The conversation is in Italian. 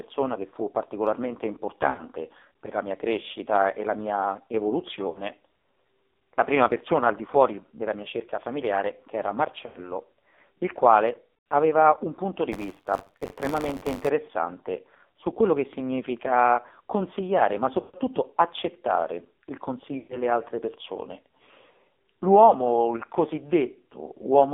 persona che fu particolarmente importante per la mia crescita e la mia evoluzione. La prima persona al di fuori della mia cerca familiare, che era Marcello, il quale aveva un punto di vista estremamente interessante su quello che significa consigliare, ma soprattutto accettare il consiglio altre persone l'uomo, il cosiddetto uomo